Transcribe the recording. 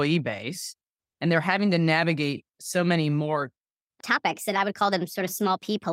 base. And they're having to navigate so many more topics that I would call them sort of small p